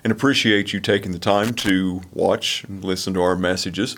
and appreciate you taking the time to watch and listen to our messages.